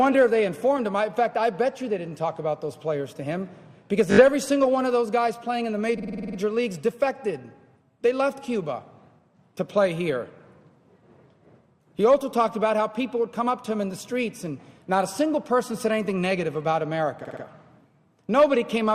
wonder if they informed him. I, in fact, I bet you they didn't talk about those players to him because every single one of those guys playing in the major leagues defected. They left Cuba to play here. He also talked about how people would come up to him in the streets, and not a single person said anything negative about America. Nobody came